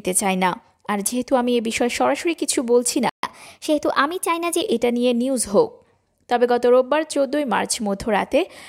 দিতে চাই না আর যেহেতু আমি এ বিষয়ে সরাসরি কিছু বলছি না সেহেতু আমি চাই না যে এটা নিয়ে নিউজ হোক তবে গত রোববার চোদ্দই মার্চ মধ্যরাতে